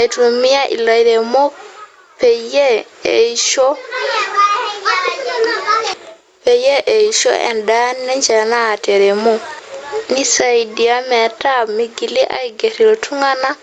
naitumia ilairemok peyie eisho endaa ninche nataremo nisaidia metaa migili aiger ltunganak